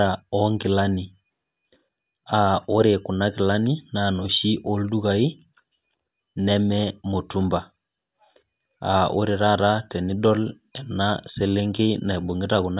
onkilani. Ore kuna kilani, na noshi oldukai, neme mutumba. Ore taata tenidol ena selenkei naibung'ita kuna